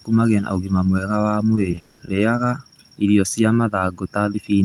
magĩe na ũgima mwega wa mwĩrĩ, rĩagaga irio cia mathangũ ta